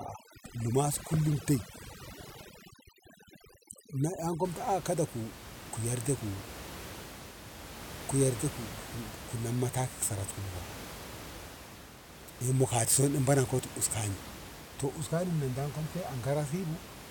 ka`a luma su kullum dei na emto ka`a kada ku yarda ku nab mataki ki sarabtu ku bu ba ɗeyyan mu kati banan ku uskani to uskani na dam kon ke goran ni si bu